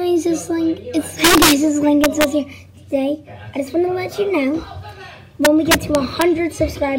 guys, it's Link. It's hey guys, it's Link. It's us here today. I just want to let you know when we get to 100 subscribers,